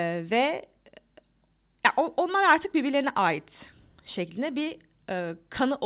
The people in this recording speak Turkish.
ee, ve ya, onlar artık birbirlerine ait şeklinde bir e, kanı